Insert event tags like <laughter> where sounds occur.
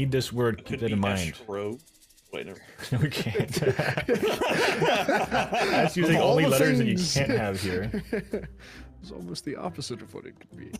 this word. Keep that in mind. Escrow. Wait, no. <laughs> we can't. <laughs> That's using only letters things. that you can't have here. <laughs> It's almost the opposite of what it could be.